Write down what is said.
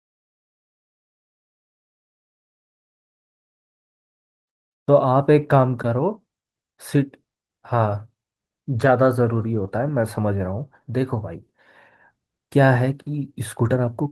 तो आप एक काम करो सिट हाँ ज़्यादा ज़रूरी होता है मैं समझ रहा हूँ देखो भाई क्या है कि स्कूटर आपको